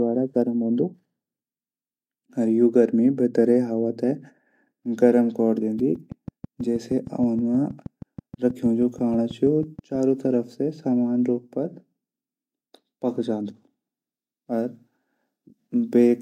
द्वारा गर्म हूंदू। यू गर्मी भितर हवा थै गर्म कौर दिंदी जैसे आंदू मा रख्यू खांणू जू च चारों तरफ से समान रूप पर पक जांदू।